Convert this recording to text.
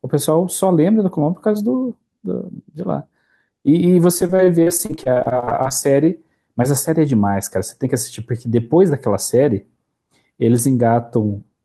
o pessoal só lembra da Colômbia por causa do, do- de lá. E, e você vai ver assim que a, a, a série, mas a série é demais, cara. Você tem que assistir porque depois daquela série eles engatam